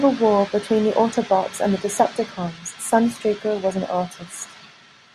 war between the Autobots and the Decepticons, Sunstreaker was an artist.